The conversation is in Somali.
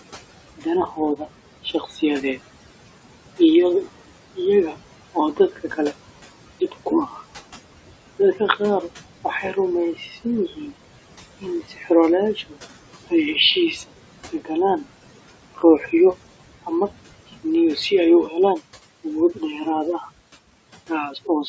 danahooda shaqsiyadeed iyaga oo dadka kale dhib ku ah. Dadka qaar waxay rumaysan yihiin in sixiroolayaashu ay heshiis la galaan ruuxyo ama jinniyo si ay u helaan awoodo dheeraad ah, taas oo